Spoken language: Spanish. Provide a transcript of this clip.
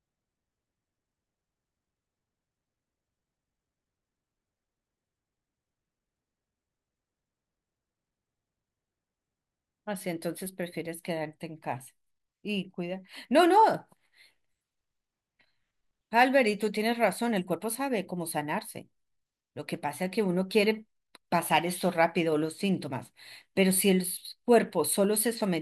Así entonces prefieres quedarte en casa y cuidar. No, no, Albert, y tú tienes razón, el cuerpo sabe cómo sanarse. Lo que pasa es que uno quiere pasar esto rápido, los síntomas, pero si el s- cuerpo solo se